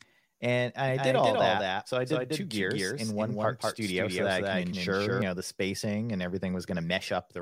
And I did all that so I did two gears in one part studio so that I can ensure, you know, the spacing and everything was going to mesh up the